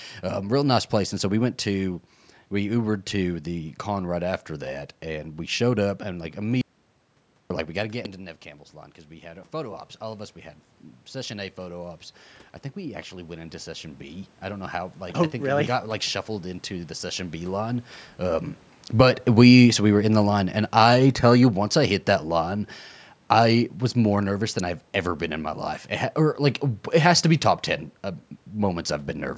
Um, real nice place. And so we went to we Ubered to the con right after that, and we showed up, and like immediately we're like, we got to get into Neve Campbell's line because we had photo ops. All of us, we had session A photo ops. I think we actually went into session B. I don't know how. Like, oh, I think really? we got like shuffled into the session B line. Um, but we so we were in the line, and I tell you, once I hit that line I was more nervous than I've ever been in my life, ha- or like it has to be top ten uh, moments I've been nervous